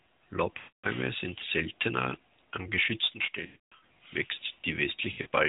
Laubbäume sind seltener, an geschützten Stellen wächst die Westliche